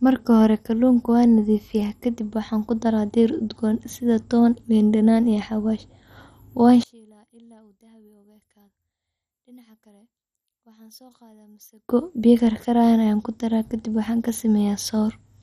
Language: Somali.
Marka hore kalunka wan nadifiya kadib waxaan kudaraah diir udgon sida ton, lin danan iyo xawaj, wanshilaah ila uu dahabi ugaekado dinaca kale waxan soqadah masago biyo karkarayan an kudaraah , kadib waxan kasameyaah soor.